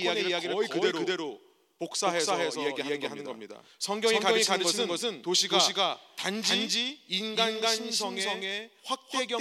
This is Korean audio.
이야기를 거의 그대로 복사해서 이기하는 겁니다. 성경이 가르치는 것은 도시가 단지 인간 심성의